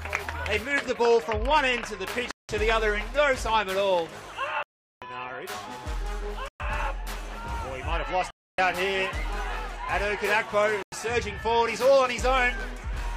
They move the ball from one end of the pitch to the other in no time at all. Minari. Might have lost out here. Adu Kadakpo is surging forward. He's all on his own.